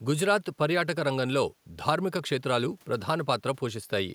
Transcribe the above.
గుజరాత్ పర్యాటక రంగంలో ధార్మిక క్షేత్రాలు ప్రధాన పాత్ర పోషిస్తాయి.